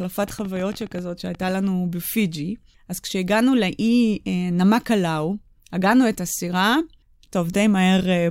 החלפת חוויות שכזאת שהייתה לנו בפיג'י. אז כשהגענו לאי אה, נמקלאו, הגענו את הסירה, טוב, די מהר אה,